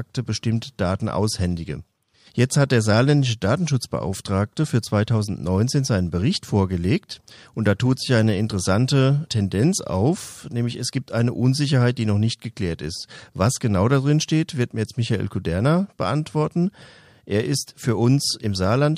bestimmte Daten aushändige. Jetzt hat der saarländische Datenschutzbeauftragte für 2019 seinen Bericht vorgelegt und da tut sich eine interessante Tendenz auf, nämlich es gibt eine Unsicherheit, die noch nicht geklärt ist. Was genau da drin steht, wird mir jetzt Michael Kuderner beantworten. Er ist für uns im Saarland